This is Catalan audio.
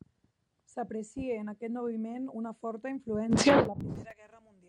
S'aprecia en aquest moviment una forta influència de la Primera Guerra Mundial.